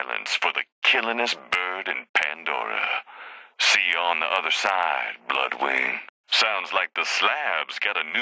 silence for the killingest bird in Pandora. See you on the other side, Bloodwing. Sounds like the Slabs got a new